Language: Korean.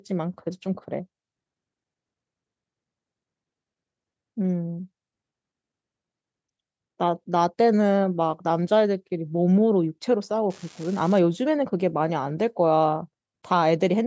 그랬겠지만 그래도 좀 그래. 음, 나, 나 때는 막 남자애들끼리 몸으로 육체로 싸우고 그랬거든. 아마 요즘에는 그게 많이 안 될 거야. 다 애들이